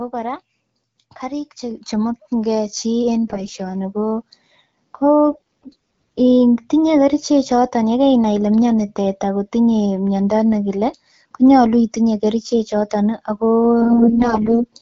kora karik chemokyingee chii en boisioni ko in tinye kerichek choton yekeinai ile mioni teta kotinye miondo nekile konyolu itinye kerichek choton ako nyolu